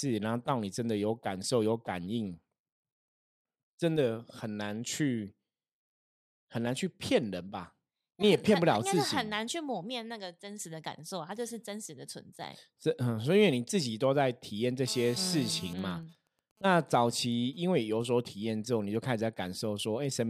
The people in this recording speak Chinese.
智，然后到你真的有感受、有感应，真的很难去，很难去骗人吧。你也骗不了自己，很难去抹灭那个真实的感受，它就是真实的存在。嗯，所以因为你自己都在体验这些事情嘛。那早期因为有所体验之后，你就开始在感受说：，哎，神